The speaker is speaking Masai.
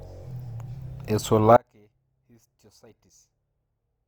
Eisulaki